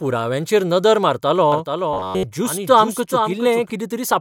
पुराव्यांचेर नदर मारतालों आनी ज्युस्त आमकां चुकील्लें कितें तरी